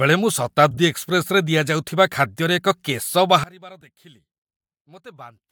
ମୁଁ ଶତାବ୍ଦୀ ଏକ୍ସପ୍ରେସ୍‌ରେ ଦିଆଯାଉଥିବା ଖାଦ୍ୟରେ ଏକ କେଶ ବାହାରିବାର ଦେଖିଲି, ମୋତେ ବାନ୍ତି